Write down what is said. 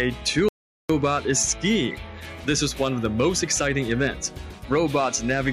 a two-leg robot is skiing. This is one of the most exciting events robots